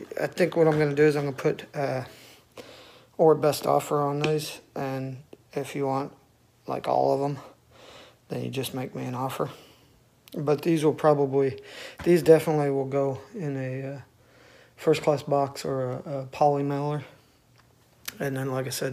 I think what I'm gonna do is I'm gonna put uh, or best offer on these, and if you want like all of them, then you just make me an offer. But these will probably, these definitely will go in a uh, first class box or a, a, poly mailer. And then, like I said,